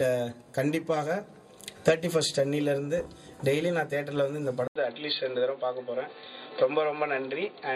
கண்டிப்பாக thirty first அன்னிலேருந்து daily நான் தேட்டரில் வந்து இந்த படத்தை அட்லீஸ்ட் ரெண்டு தடவை பார்க்க போகிறேன் ரொம்ப ரொம்ப நன்றி